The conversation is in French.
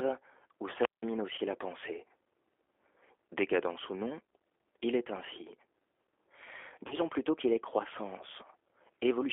où s'achemine aussi la pensée. Décadence ou non, il est ainsi. Disons plutôt qu'il est croissance, évolution